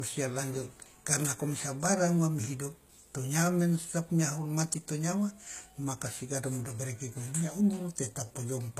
usia lanjut karna nako mi sabarang wa mi hidup to nyawa men tetap mea hormati to nyawa maka sigado mi doberekika mia umur tetap o jou mi